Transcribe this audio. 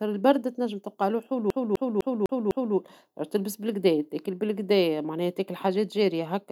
، البرد تنجم تلقالو حلول ، تلبس بالقدا تأكل بالقدا معناها تأكل حاجات جارية ، هكا